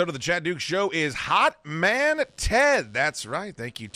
of the Chad Duke Show is Hot Man Ted. That's right. Thank you to